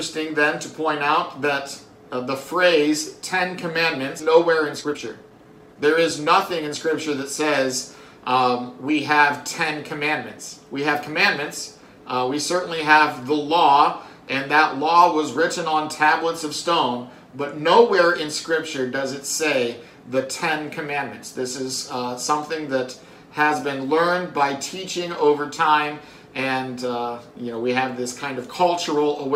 interesting then to point out that uh, the phrase Ten Commandments nowhere in Scripture. There is nothing in Scripture that says um, we have Ten Commandments. We have commandments. Uh, we certainly have the law and that law was written on tablets of stone, but nowhere in Scripture does it say the Ten Commandments. This is uh, something that has been learned by teaching over time, and uh, you know we have this kind of cultural